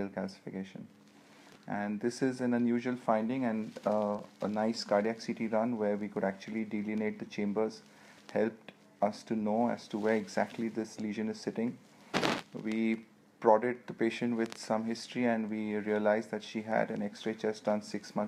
calcification. And this is an unusual finding and uh, a nice cardiac CT run where we could actually delineate the chambers helped us to know as to where exactly this lesion is sitting. We prodded the patient with some history and we realized that she had an x-ray chest done six months